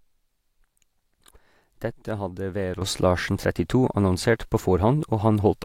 Dette hadde Verås Larsen (32) annonsert på forhånd, og han holdt